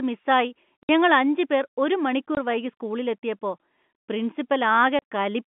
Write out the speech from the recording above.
മിസ്സായി ഞങ്ങൾ അഞ്ച് പേർ ഒരു മണിക്കൂർ വൈകി സ്കൂളിൽ എത്തിയപ്പോ പ്രിൻസിപ്പൽ ആകെ